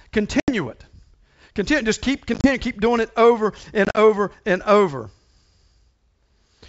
continue it. Continue, just keep continue, keep doing it over and over and over.